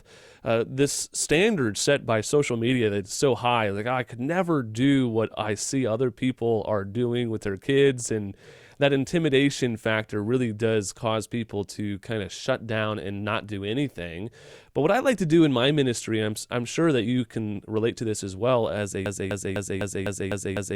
uh, this standard set by social media that's so high. Like, I could never do what I see other people are doing with their kids. And that intimidation factor really does cause people to kind of shut down and not do anything. But what I like to do in my ministry, I'm, I'm sure that you can relate to this as well as a